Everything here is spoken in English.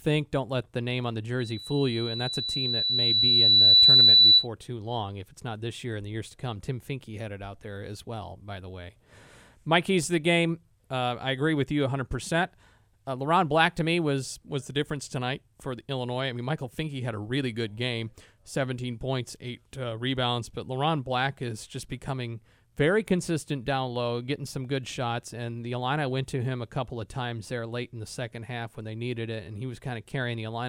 think. Don't let the name on the jersey fool you. And that's a team that may be in the tournament before too long, if it's not this year and the years to come. Tim Finke had it out there as well, by the way. Mikey's the game. Uh, I agree with you 100%. Uh, Leron Black to me was was the difference tonight for Illinois. I mean, Michael Finke had a really good game, 17 points, eight uh, rebounds, but Leron Black is just becoming very consistent down low, getting some good shots. And the Illini went to him a couple of times there late in the second half when they needed it, and he was kind of carrying the Illini